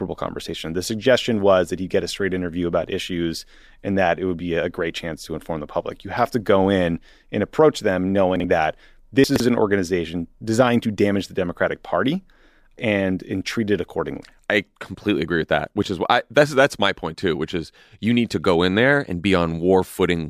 Bowl conversation. The suggestion was that he'd get a straight interview about issues and that it would be a great chance to inform the public. You have to go in and approach them knowing that this is an organization designed to damage the Democratic Party and and it accordingly. I completely agree with that. Which is I, that's that's my point too. Which is you need to go in there and be on war footing